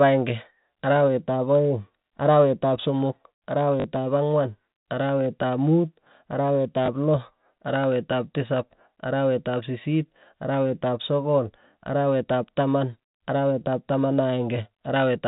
akeng'e, arawet ap aeng', arawet ap somok, arawet ap ang'wan, arawet ap muut, arawet ap loo, arawet ap tisap, arawet ap sisiit, arawet ap sogol, arawet ap taman, arawet ap taman ak aeng'e, arawet